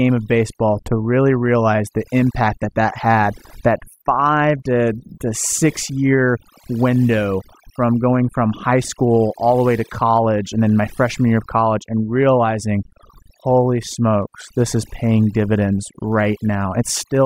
game of baseball to really realize the impact that that had that 5 to to 6 year window from going from high school all the way to college and then my freshman year of college and realizing, holy smokes, this is paying dividends right now. It's still